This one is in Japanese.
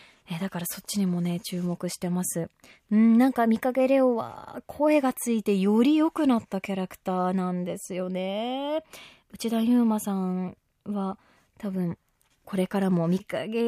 えだからそっちにもね注目してますうんなんか見かけレオは声がついてより良くなったキャラクターなんですよね内田悠馬さんは多分これからも見かけ